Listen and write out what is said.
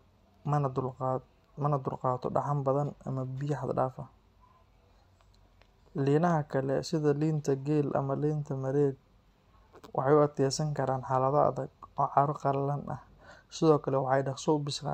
mana dulqaato dhaxan badan ama biyo xad dhaaf ah. Liinaha kale sida liinta geel ama liinta madheedh, waxay u adkaysan karaan xaalado adag oo carro qallalan ah, sidoo kale waxay dhakhso u bislaadaan